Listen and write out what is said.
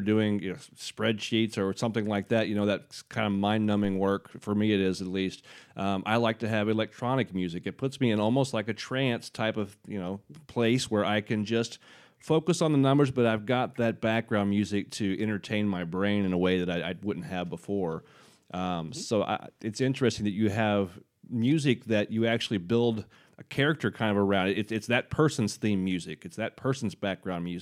doing you know, spreadsheets or something like that, you know, that's kind of mind numbing work for me, it is at least. Um, I like to have electronic music. It puts me in almost like a trance type of, you know, place where I can just focus on the numbers, but I've got that background music to entertain my brain in a way that I, I wouldn't have before. Um, mm-hmm. so I, it's interesting that you have music that you actually build a character kind of around it. It's, it's that person's theme music. It's that person's background